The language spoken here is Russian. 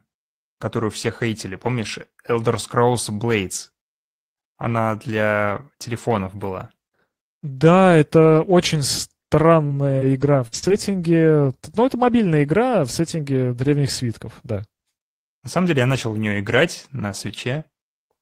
которую все хейтили, помнишь? Elder Scrolls Blades. Она для телефонов была. Да, это очень странная игра в сеттинге. Ну, это мобильная игра в сеттинге древних свитков, да. На самом деле я начал в нее играть на свече.